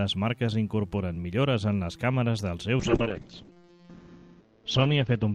les marques incorporen millores en les càmeres dels seus aparells. Sony ha fet un